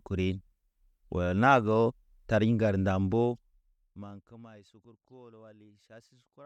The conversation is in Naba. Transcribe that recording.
sukurin, wal nago taring ŋgar ndam mbo, ma kemaɲ sukur kolo wali sasisko. Kura